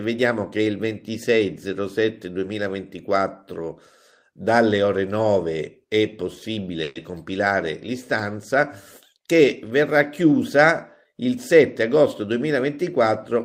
Vediamo che il 26.07.2024 dalle ore 9 è possibile compilare l'istanza che verrà chiusa il 7 agosto 2024